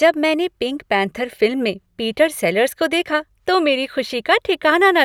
जब मैंने Pink Panther film में पीटर सेलर्स को देखा तो मेरी खुशी का ठिकाना न